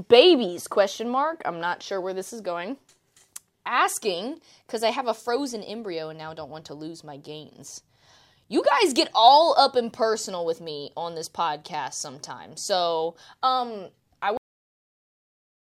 babies? Question mark. I'm not sure where this is going. Asking because I have a frozen embryo and now don't want to lose my gains. You guys get all up and personal with me on this podcast sometimes. So, um, I will